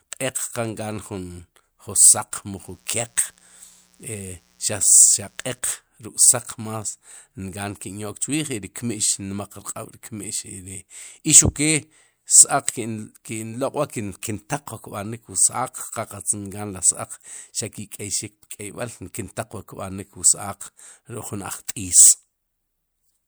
q'eeq qa nqan ju saq mu ju keq e xaq q'eq ruk'saq más nqaan ki'n yo'k chwiij y ri kmi'x nmaq rq'ab' ri kmi'x ri i xuke s-aaq ki'n loq'wa kintaq wa rb'anik ws-aaq qa qatz nqaan las s-aaq xaq ki'k'eyxik pk'eyb'al kintaq wa rb'anik ws-aaq ruk'jun ajt'is.